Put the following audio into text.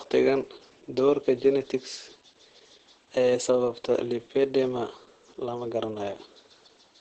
Waqtigaan doorka genetics ee sababta lipedema lama garanayo.